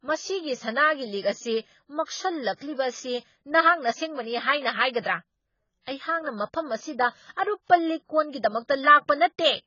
ꯃꯁꯤꯒꯤ ꯁꯅꯥꯒꯤ ꯂꯤꯛ ꯑꯁꯤ ꯃꯛꯁꯜꯂꯛꯂꯤꯕ ꯑꯁꯤ ꯅꯍꯥꯛꯅ ꯑꯁꯦꯡꯕꯅꯤ ꯍꯥꯏꯅ ꯍꯥꯏꯒꯗ꯭ꯔꯥ? ꯑꯩꯍꯥꯛꯅ ꯃꯐꯝ ꯑꯁꯤꯗ ꯑꯔꯨꯞꯄ ꯂꯤꯛ ꯀꯣꯟꯒꯤꯗꯃꯛꯇ ꯂꯥꯛꯄ ꯅꯠꯇꯦ!